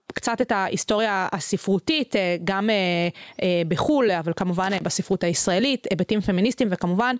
קצת את ההיסטוריה הספרותית, אה, גם אה, אה, בחו"ל, אבל כמובן בספרות הישראלית, היבטים פמיניסטיים, וכמובן